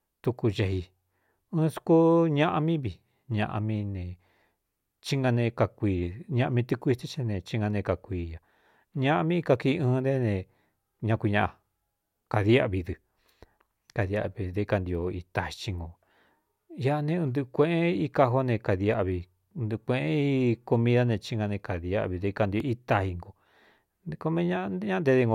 tukucéꞌe i ɨɨn skuu ñaꞌa mí vi ñaꞌa mí ne a e kaki ñaꞌa mi tɨkui sté xe ne chí nga ne kakuii ña ñaꞌa mí kakii ɨn é ne ñá kunñaꞌa kadiáꞌvi dɨ kadiáꞌvi dé kantio itaci ngo iꞌa ne ntɨꞌɨ kuēꞌen íkajó ne kadiáꞌvi ntɨɨ kuēꞌen í komidá ne chí nga né kādiáꞌvi dé ikantio ita ingo kome ñaꞌañá nte de ngo